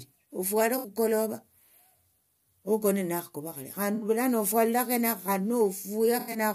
ofuale khukolova khokone nakhakuvo khalia khandi vulano ofwalule akhanekha khandi nofue akhanekha